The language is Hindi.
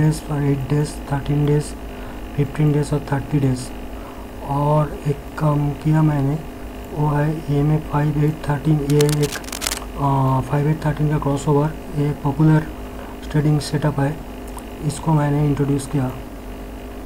डेज और eight days thirteen days fifteen days और थर्टी डेज और एक काम किया मैंने वो है M A five eight thirteen ये एक फाइव एट थर्टीन का क्रॉस ओवर ये पॉपुलर ट्रेडिंग सेटअप है इसको मैंने इंट्रोड्यूस किया